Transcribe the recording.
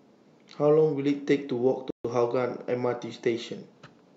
How Long Will IT Take to Walk to Hougang M R T Station